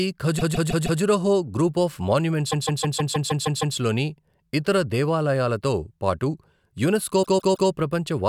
Khajuraho group of మాన్యుమెంట్స్లోని ఇతర దేవాలయాలతో పాటు యునెస్కో ప్రపంచ